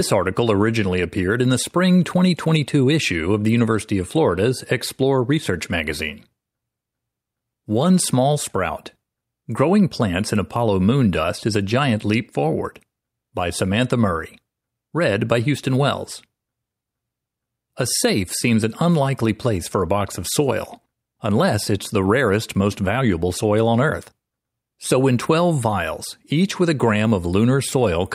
article originally appeared in the spring 2022 issue of the University of Florida's Explore Research magazine. One small sprout. Growing plants in Apollo moon dust is a giant leap forward. By Samantha Murray. Read by Houston Wells. A safe seems an unlikely place for a box of soil, unless it's the rarest, most valuable soil on Earth. So, in 12 vials, each with a gram of lunar soil